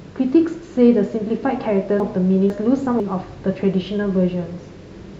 critics say the simplified characters lose some of the meaning of the traditional versions